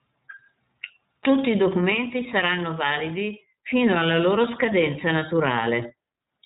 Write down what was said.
Tutti i documenti saranno validi fino alla loro scadenza naturale.